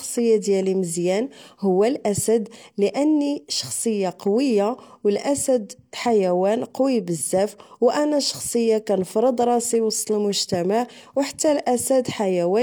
ديالي مزيان هو الاسد لاني شخصيه قويه والاسد حيوان قوي بزاف وانا شخصيه كتفرض راسي وسط المجتمع وحتى الاسد حيوان